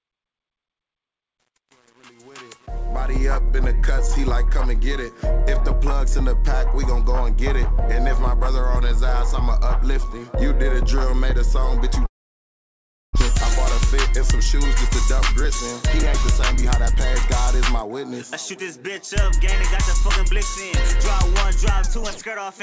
Little nigga fall back, you ain't really with it. Body up in the cuts, he like, come and get it. If the plug's in the pack, we gon' go and get it. And if my brother on his ass, I'ma uplift him. You did a drill, made a song, bitch, you snitching. I bought a fit and some shoes just to dump grits in. He ain't the same, behind that pad. God is my witness. I shoot this bitch up, gang, and got the fucking blitz in. Drop one, drop two, and skirt off in